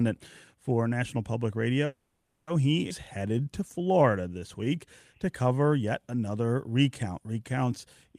for National Public Radio. He headed to Florida this week to cover yet another recount. Recounts